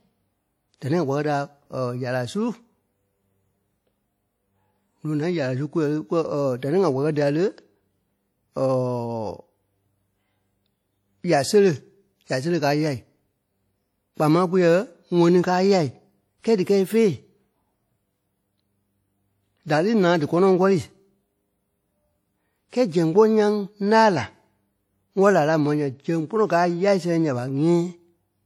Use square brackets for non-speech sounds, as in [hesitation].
da ni ŋa kwa kɛ́ dîa [hesitation] yala sulu, no not yala sulu kûɛ lé- kûɛ- [hesitation] da ni ŋa kwa kɛ́ dîa lé [hesitation] ya sele- ya sele káa yâi, kpaa máŋ kúɛ ŋɔni káa yâi kɛ́ɛ dí kɛ̂i fêi. Da lí naa dí kɔnɔŋ kɔ́rii, kɛ́ɛ zɛŋ kpɔ́ ńyaŋ ńâai la ŋɔ́ laa lai a môi ma ǹyɛɛi zɛŋ kpɔ́nɔ gáa a yâi sɛŋ, ǹya ɓa nyɛ̃ɛ.